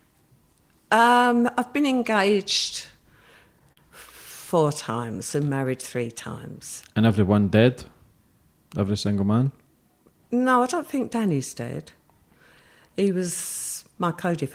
Um, I've been engaged four times and married three times. And every one dead? Every single man? No, I don't think Danny's dead. He was my